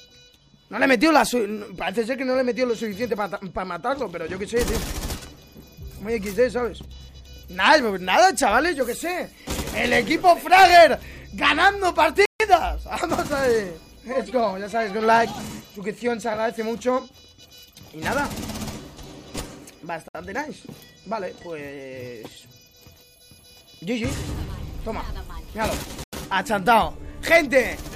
No le metido la... Parece ser que no le metió lo suficiente para matarlo, pero yo qué sé, tío muy XD, ¿sabes? Nada, nada, chavales, yo que sé. El equipo Frager ganando partidas. Vamos a ver. Let's go, ya sabes, un like, suscripción, se agradece mucho. Y nada. Bastante nice. Vale, pues. GG. Toma. Míralo. Achantado. Gente,